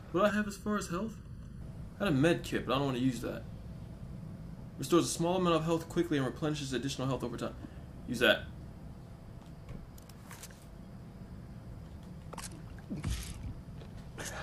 What do I have as far as health? I had a med kit, but I don't want to use that. Restores a small amount of health quickly and replenishes additional health over time. Use that.